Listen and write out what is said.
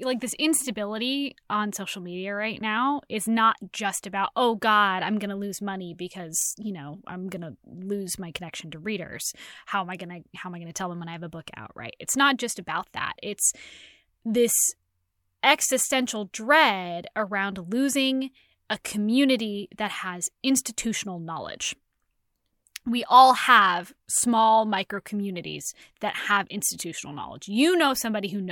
like this instability on social media right now is not just about oh god i'm going to lose money because you know i'm going to lose my connection to readers how am i going to how am i going to tell them when i have a book out right it's not just about that it's this existential dread around losing a community that has institutional knowledge we all have small micro communities that have institutional knowledge. You know somebody who knows